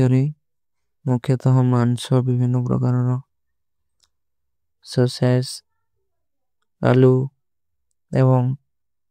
ମୁଖେତ ହୋ ମାନ୍ସଵ ବିଵେନୁ ଗ୍ରଗର ରୋ। ସୋଚେସ ଅଲୂ ଏବଂଗ